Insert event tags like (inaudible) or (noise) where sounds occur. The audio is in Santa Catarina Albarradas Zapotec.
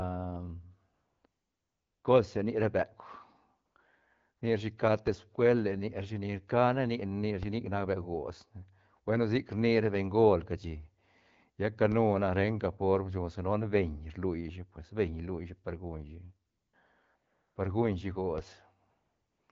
(hesitation) cose ni ra beuk rni rashi ca te scuele ni rashi ni cane ni ne rni rashi nic nac beuk gots ne bueno sic rni ra bengol cashi lla canu na renga form shune si none beñ rlui shi pues beñ luishi per guñshi par guñ shi gots